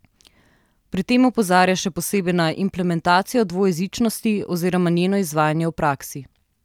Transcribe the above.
Pri tem opozarja še posebej na implementacijo dvojezičnosti oziroma njeno izvajanje v praksi.